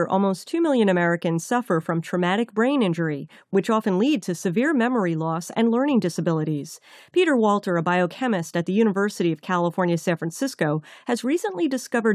almost 2 million Americans suffer from traumatic brain injury, which often lead to severe memory loss and learning disabilities. Peter Walter, a biochemist at the University of California, San Francisco, has recently discovered